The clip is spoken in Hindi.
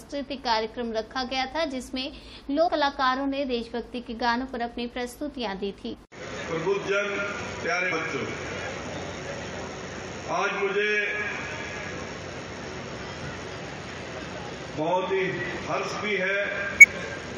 सांस्कृतिक कार्यक्रम रखा गया था जिसमें लोक कलाकारों ने देशभक्ति के गानों पर अपनी प्रस्तुतियां दी थी प्रबुद्ध जन प्यारे बच्चों आज मुझे बहुत ही हर्ष भी है